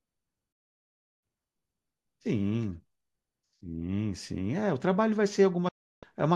Sim. Sim, sim. É, o trabalho vai ser algumas, é uma